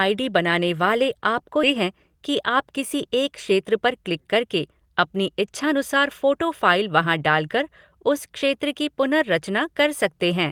आई D बनाने वाले आपको देते हैं कि आप किसी एक क्षेत्र पर क्लिक कर के अपनी इच्छानुसार फ़ोटो फ़ाइल वहाँ डाल कर, उस क्षेत्र की पुनर्रचना कर सकते हैं।